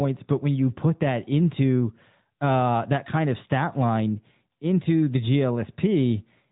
points. But when you put that into uh, that kind of stat line into the GLSP,